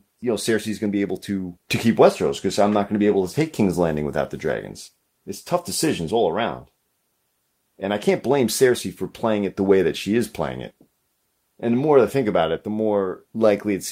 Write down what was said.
you know, Cersei's going to be able to, to keep Westeros because I'm not going to be able to take King's Landing without the dragons. It's tough decisions all around. And I can't blame Cersei for playing it the way that she is playing it. And the more I think about it, the more likely it